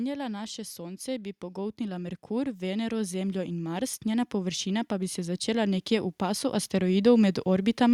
naše Sonce, bi pogoltnila Merkur, Venero, Zemljo in Mars, njena površina pa bi se začela nekje v pasu asteroidov med orbitama